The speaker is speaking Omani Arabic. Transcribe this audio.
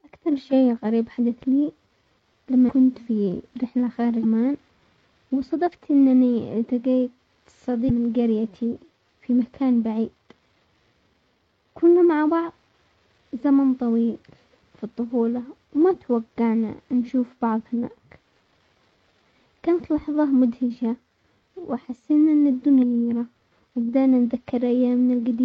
اكثر شي غريب حدث لي لمن كنت في رحلة خارج عمان، وصادفت انني التقيت صديقة من قريتي في مكان بعيد، كنا مع بعض زمن طويل في الطفولة، ما توقعنا نشوف بعض هناك، كانت لحظة مدهشة وحسينا ان الدنيا صغيرة، وبدانا نذكر ايامنا